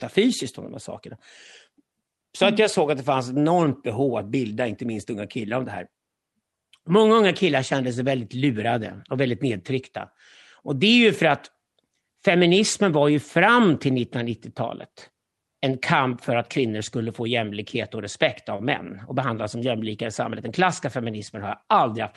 metafysiskt om de här sakerna. Så mm. att jag såg att det fanns ett enormt behov att bilda, inte minst unga killar, om det här. Många unga killar kände sig väldigt lurade och väldigt nedtryckta. Och det är ju för att feminismen var ju fram till 1990-talet en kamp för att kvinnor skulle få jämlikhet och respekt av män och behandlas som jämlikar i samhället. Den klassiska feminismen har jag aldrig haft